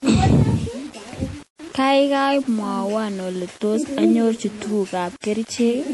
Kaikai mwowon ole tos anyorchi tuget ap keriche.